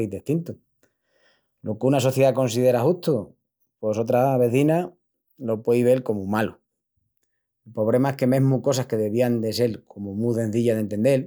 destintus. Lo que una sociedá considera justu, pos otra vezina lo puei vel comu malu. El pobrema es que mesmu cosas que devían de sel comu mu cenzillas d'entendel